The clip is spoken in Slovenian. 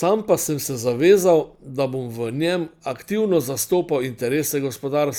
Sam pa sem se zavezal, da bom v njem aktivno zastopal interese gospodarstva.